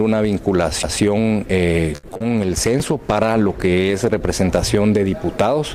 una vinculación eh, con el censo para lo que es representación de diputados,